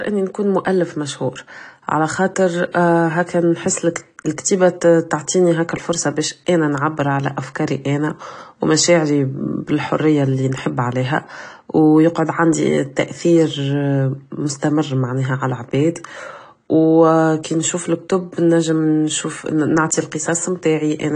اني نكون مؤلف مشهور على خاطر هكا نحس الكتيبة تعطيني هكا الفرصة باش انا نعبر على افكاري انا و مشاعري بالحرية اللي نحب عليها و يقعد عندي تاثير مستمر معناها عل عباد و كي نشوف الكتب نجم نشوف نعطي القصص متاعي انا